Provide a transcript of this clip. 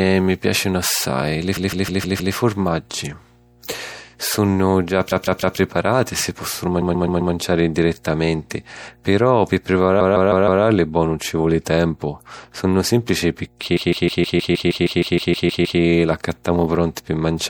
e mi piàcinu assai: li furmaggi. Sunnu già priparati e si ponnu manciari direttamenti, però pi priparalli bonu ci voli tempu. Sunnu sìmplici pirchì l'accattamu pronti pi